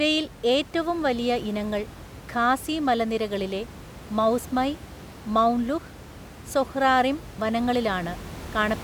ഇവയിൽ ഏറ്റവും വലിയ ഇനങ്ങൾ ഖാസി മലനിരകളിലെ മൌസ്മൈ, മൌംലുഹ്, സൊഹ്റാറിം വനങ്ങളിലാണ്